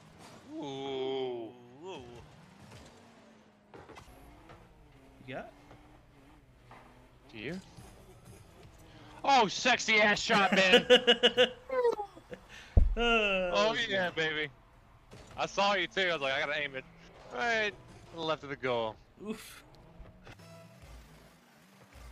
Ooh. Yeah. Do you? Oh, sexy ass shot, man. oh yeah, baby. I saw you too. I was like, I gotta aim it right left of the goal. Oof.